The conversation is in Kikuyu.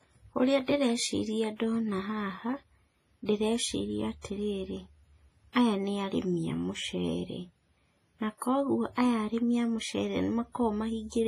Ũrĩa ndĩreciria ndona haha ndĩreciria atĩrĩrĩ, aya nĩ arĩmĩ a muchere na kogũo aya arĩmi a muchere nĩmakoragwo mahingarĩirie